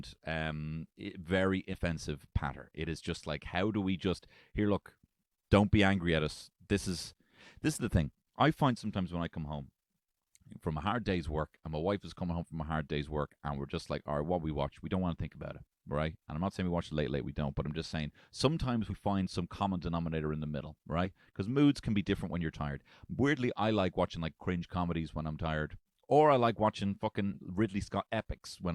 um, it, very inoffensive patter. It is just like, how do we just here? Look, don't be angry at us this is this is the thing. I find sometimes when I come home from a hard day's work, and my wife is coming home from a hard day's work, and we're just like, all right, what we watch, we don't want to think about it, right? And I'm not saying we watch it late, late, we don't, but I'm just saying sometimes find some common denominator in the middle, right? Because moods can be different when you're tired. Weirdly, I like watching like cringe comedies when I'm tired, or I like watching fucking Ridley Scott epics when